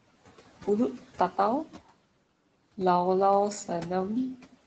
Pulut Tatal Llao Llao Sanum and